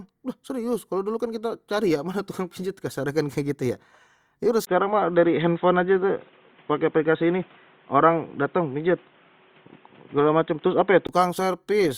lah serius kalau dulu kan kita cari ya, mana tukang pijit kasarnya kan kayak gitu ya, terus sekarang mah dari handphone aja tu pakai aplikasi ini orang datang mijit segala macem trus ape, tukang servis